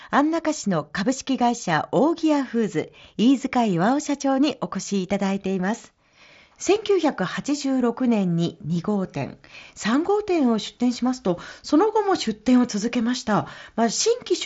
安中市の株式会社大ギアフーズ飯塚巌社長にお越しいただいています1986年に2号店3号店を出店しますとその後も出店を続けました、まあ、新規出